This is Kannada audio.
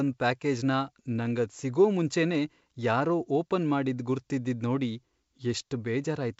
ಬಂದ್ ಪ್ಯಾಕೇಜ್ನ ನಂಗದ್ ಸಿಗೋ ಮುಂಚೆನೇ ಯಾರೋ ಓಪನ್ ಮಾಡಿದ್ ಗುರ್ತಿದ್ದಿದ್ ನೋಡಿ ಎಷ್ಟ್ ಬೇಜಾರಾಯ್ತು